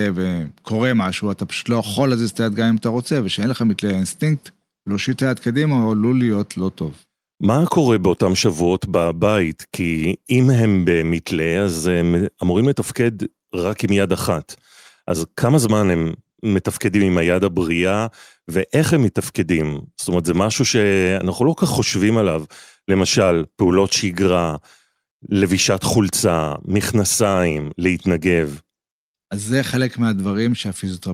וקורה משהו, אתה פשוט לא יכול להזיז את היד גם אם אתה רוצה, ושאין לך מתלה אינסטינקט, להושיט היד קדימה עלול להיות לא טוב. מה קורה באותם שבועות בבית? כי אם הם במתלה, אז הם אמורים לתפקד רק עם יד אחת. אז כמה זמן הם מתפקדים עם היד הבריאה, ואיך הם מתפקדים? זאת אומרת, זה משהו שאנחנו לא כל כך חושבים עליו. למשל, פעולות שגרה, לבישת חולצה, מכנסיים, להתנגב. אז זה חלק מהדברים שהפיזיותרפיסט